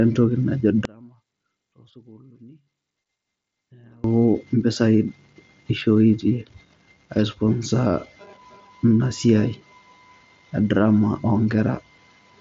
entoki najo drama to schoolini neeuku impisai eishoitie ai sponsor ina siai e drama oonkera